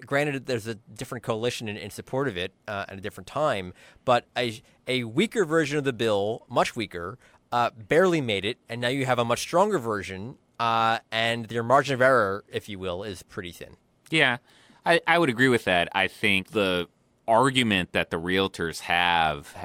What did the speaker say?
granted, there's a different coalition in, in support of it uh, at a different time, but a, a weaker version of the bill, much weaker, uh, barely made it, and now you have a much stronger version, uh, and your margin of error, if you will, is pretty thin. Yeah, I, I would agree with that. I think the argument that the realtors have